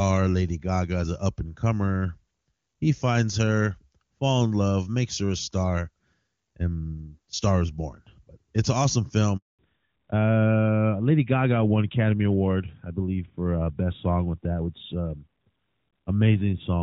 star. Lady Gaga is an up and comer. He finds her fall in love, makes her a star, and Star is Born. But it's an awesome film. Uh, Lady Gaga won Academy Award, I believe, for uh, best song with that, which um, amazing song,